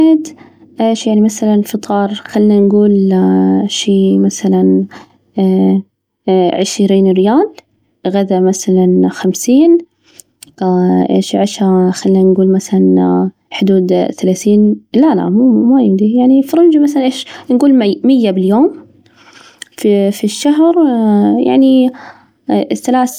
إيش يعني؟ مثلاً فطار خلنا نجول شي مثلاً عشرين ريال، غدا مثلاً خمسين، إيش عشا خلينا نجول مثلاً حدود ثلاثين لا لا، ما يمديه، يعني في رينج مثلاً إيش نجول مية باليوم، في الشهر يعني الثلاث